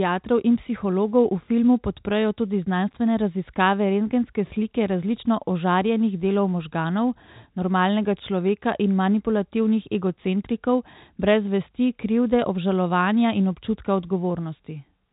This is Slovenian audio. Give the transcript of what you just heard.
psihiatrov in psihologov v filmu podprejo tudi znanstvene raziskave, rentgenske slike različno ožarjenih delov možganov, normalnega človeka in manipulativnih egocentrikov brez vesti, krivde, obžalovanja in občutka odgovornosti.